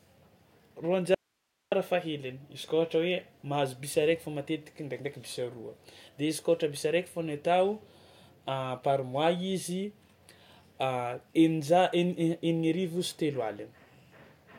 roanjato farafahaheliny izy koa ohatra hoe mahazo bus araiky fao matetiky ndraikindraiky bus aroa de izy koa ohatra bus araiky fao ny atao par mois izy eninja- en- e- eniny arivo sy telo aligny,